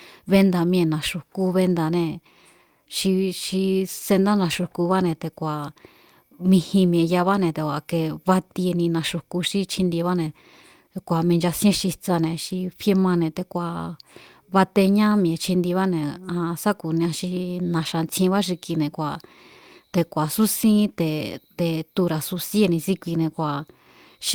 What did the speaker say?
béndá míée̱ na̱xu̱jkú béndanée̱ xi xi sendá na̱xu̱jkubáne̱ te̱ku̱a̱ mijin mi̱e̱ yabáne̱ te̱ku̱a̱ batieni na̱xu̱jku xí chjindiebáne̱ te̱ku̱a̱ minchasíén xijtsane̱ xi fie mane̱ te̱ku̱a̱ bateñá mi̱e̱ chjindiebáne̱ aa̱n sá ku̱nia xi na̱xa̱ntsjienbáxi kine̱ ku̱a̱ te̱ ku̱a̱súsín te̱ tura̱ su síé ni̱síkuine̱ kua̱ xi